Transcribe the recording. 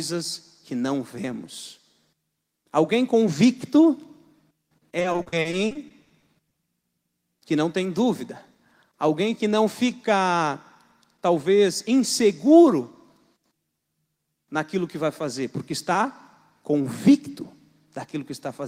coisas que não vemos. Alguém convicto é alguém que não tem dúvida, alguém que não fica, talvez, inseguro naquilo que vai fazer, porque está convicto daquilo que está